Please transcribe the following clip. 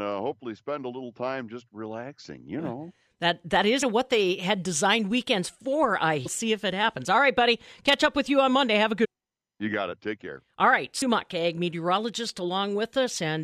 uh, hopefully spend a little time just relaxing, you know. That that is of what they had designed weekends for, I see if it happens. All right, buddy. Catch up with you on Monday. Have a good You got it. Take care. All right. Stu ag meteorologist, along with us and